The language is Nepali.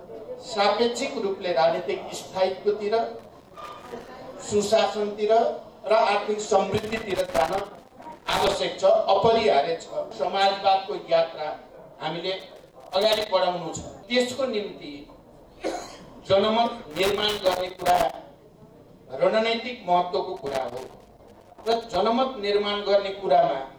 सापेक्षिक रूपले राजनीतिक स्थायित्वतिर सुशासनतिर र आर्थिक समृद्धितिर जान आवश्यक छ अपरिहार्य छ समाजवादको यात्रा हामीले अगाडि बढाउनु छ त्यसको निम्ति जनमत निर्माण गर्ने कुरा रणनैतिक महत्त्वको कुरा हो र जनमत निर्माण गर्ने कुरामा